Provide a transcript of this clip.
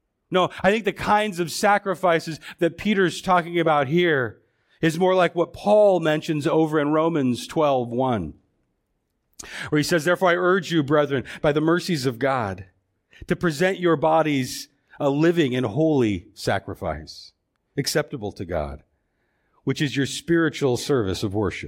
No, I think the kinds of sacrifices that Peter's talking about here is more like what Paul mentions over in Romans 12, 1, where he says, Therefore I urge you, brethren, by the mercies of God, to present your bodies a living and holy sacrifice, acceptable to God, which is your spiritual service of worship.